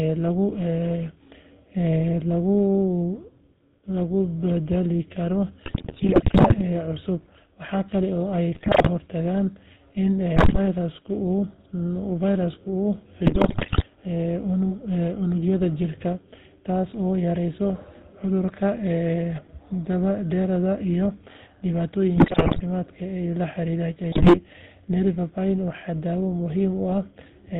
ee lagu badbaadinayo jiilka cusub. Waxa kale oo ay ka hortagtaa in fayrasku u fido unugyada jidhka, taasoo yareysa cudurada daba-dheeraada iyo dhibaatooyinka caafimaad ee la xiriira HIV. Nevirapine waa daawo muhiim u ah